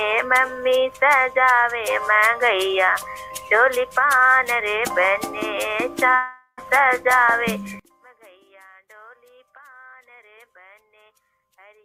mummy सजावे मंगैया डोली पान रे बने चाची सजावे मगैया डोली पान रे बने हरियर